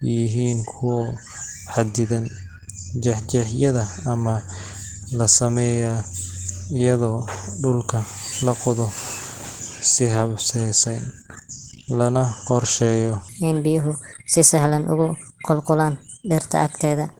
yihiin kuwo xaddidan. Jeexjeexyada waxaa la sameeyaa iyadoo dhulka la qodayo si habaysan, lana qorsheeyo in biyuhu si sahlan ugu qulqulaan dhirta agteeda.